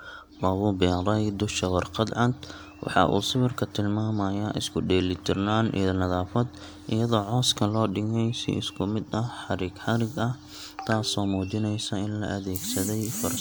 loogu beeray dusha warqad cad. Waxa uu sawirku tilmaamayaa isku-dheelitirnaan iyo nadaafad, iyadoo cawska loo dhigay si isku mid ah xarig xarig ah taasoo muujinaysa in la adeegsaday